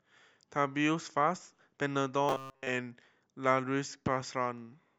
Tubifast Panadol and La Roche